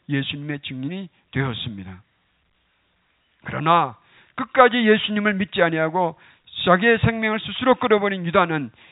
예수님의 증인이 되었습니다. 그러나 끝까지 예수님을 믿지 아니하고 자기의 생명을 스스로 끌어버린 유다는